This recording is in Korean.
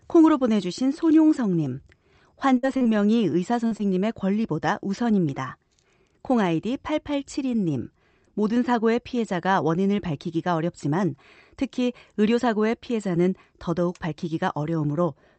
콩으로 보내주신 손용성님. 환자 생명이 의사 선생님의 권리보다 우선입니다. 콩 아이디 8872님. 모든 사고의 피해자가 원인을 밝히기가 어렵지만 특히 의료사고의 피해자는 더더욱 밝히기가 어려우므로